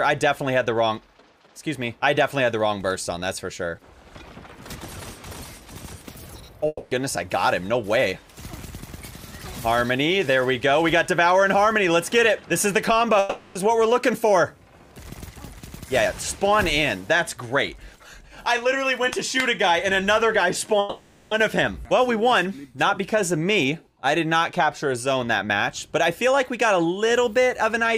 I definitely had the wrong... Excuse me. I definitely had the wrong burst on, that's for sure. Oh goodness, I got him. No way. Harmony, there we go. We got Devour and Harmony. Let's get it. This is the combo. is what we're looking for. Yeah, spawn in. That's great. I literally went to shoot a guy and another guy spawned front of him. Well, we won, not because of me. I did not capture a zone that match, but I feel like we got a little bit of an